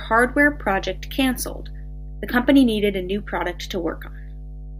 hardware project cancelled, the company needed a new product to work